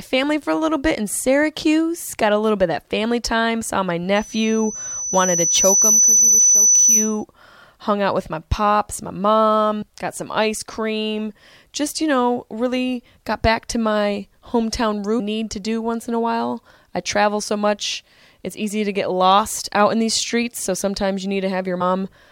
family for a little bit in Syracuse. Got a little bit of that family time. Saw my nephew. Wanted to choke him because he was so cute hung out with my pops, my mom, got some ice cream, just, you know, really got back to my hometown roots, need to do once in a while. I travel so much, it's easy to get lost out in these streets, so sometimes you need to have your mom